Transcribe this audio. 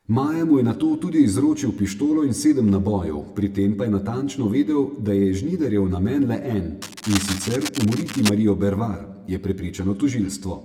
Maja mu je nato tudi izročil pištolo in sedem nabojev, pri tem pa je natančno vedel, da je Žnidarjev namen le en, in sicer umoriti Marijo Bervar, je prepričano tožilstvo.